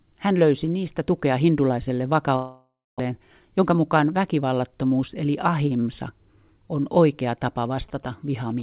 Hän löysi niistä tukea hindulaiselle vakaumukselleen, jonka mukaan väkivallattomuus eli ahimsa on oikea tapa vastata vihamielisyyteen.